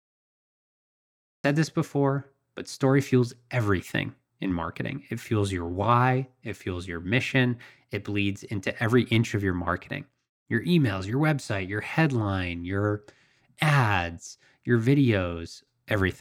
said this before, but story fuels everything in marketing. It fuels your why, it fuels your mission, it bleeds into every inch of your marketing your emails, your website, your headline, your ads, your videos, everything.